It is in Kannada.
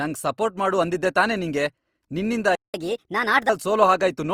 ನಂಗ್ ಸಪೋರ್ಟ್ ಮಾಡು ಅಂದಿದ್ದೆ ತಾನೇ ನಿಂಗೆ! ನಿನ್ನಿಂದಾಗಿ ನಾನ್ ಆಟ್ದಲ್ ಸೋಲೋ ಹಾಗಾಯ್ತು